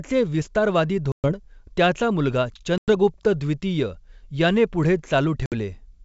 त्याचे विस्तारवादी धोरण त्याचा मुलगा चंद्रगुप्त द्वितीय याने पुढे चालू ठेवले.